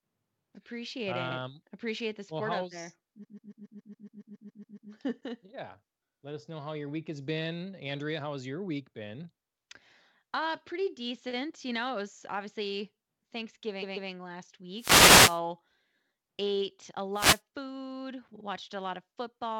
Appreciate um, it. Appreciate the support well, out there. yeah. Let us know how your week has been. Andrea, how has your week been? Uh, pretty decent. You know, it was obviously Thanksgiving last week, so ate a lot of food, watched a lot of